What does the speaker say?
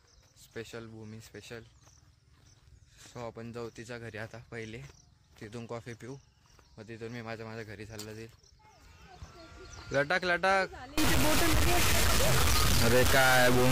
special भूमि special so आपण जाऊ तिच्या घरी आता पहिले तिथून कॉफी पिऊ मग तिथून मी माझ्या माझ्या घरी चालला जाईल लटाक लटाक अरे काय